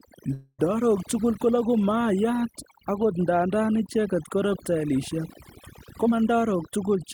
Ndarok tugul kologu maayat ogot ndandan icheget ko reptiliaishek, ko ma ndarok tugul